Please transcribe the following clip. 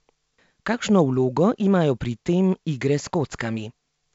Kakšno vlogo imajo pri tem igre s kockami?